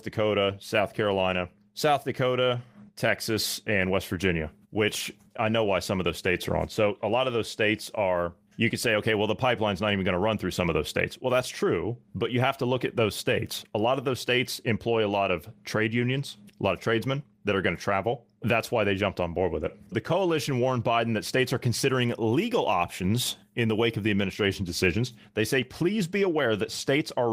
Dakota, South Carolina, South Dakota, Texas, and West Virginia, which I know why some of those states are on. So a lot of those states are you could say, okay, well, the pipeline's not even going to run through some of those states. Well, that's true, but you have to look at those states. A lot of those states employ a lot of trade unions, a lot of tradesmen that are going to travel. That's why they jumped on board with it. The coalition warned Biden that states are considering legal options in the wake of the administration's decisions. They say, please be aware that states are